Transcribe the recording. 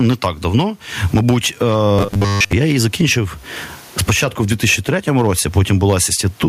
не так давно. Мабуть, а, е, божечки, я її закінчив. Спочатку в 2003 році, потім була асистентура,